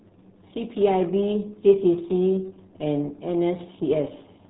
C P I B J T C and N S C S